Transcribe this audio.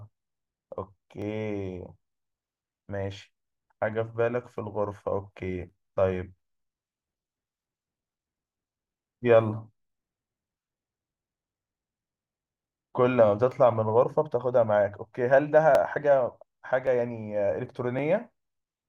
اوكي ماشي حاجه في بالك في الغرفه اوكي طيب يلا كل ما بتطلع من الغرفه بتاخدها معاك اوكي هل ده حاجه حاجه يعني آه، الكترونيه